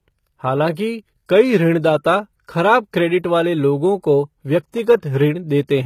हालांकि, कई ऋणदाता खराब क्रेडिट वाले लोगों को व्यक्तिगत ऋण देते